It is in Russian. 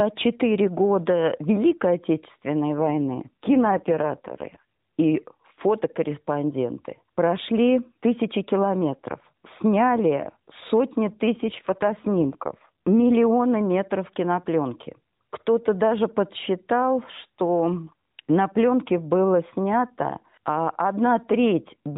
четыре года Великой Отечественной войны кинооператоры, и фотокорреспонденты прошли тысячи километров, сняли сотни тысяч фотоснимков, миллионы метров кинопленки. Кто-то даже подсчитал, что на пленке было снято а, одна треть